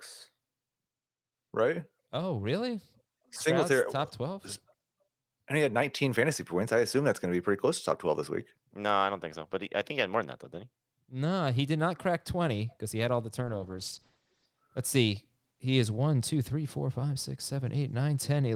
right? Oh, really? Singletary top twelve, and he had 19 fantasy points. I assume that's going to be pretty close to top 12 this week. No, I don't think so. But he, I think he had more than that, though, didn't he? No, he did not crack 20 because he had all the turnovers. Let's see. He is 1, 2, 3, 4, 5, 6, 7, 8, 9, 10,